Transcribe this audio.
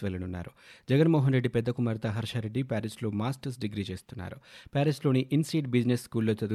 వెళ్లనున్నారు జగన్మోహన్ రెడ్డి పెద్ద కుమార్తె Harsha Reddy ప్యారిస్లో masters degree చేస్తున్నారు ప్యారిస్లోని ఇన్స్టిట్యూట్ బిజినెస్ స్కూల్లో